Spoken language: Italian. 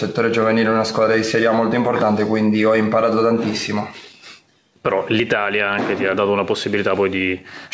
settore giovanile, una squadra di Serie A molto importante, quindi ho imparato tantissimo. Però l'Italia anche ti ha dato una possibilità poi di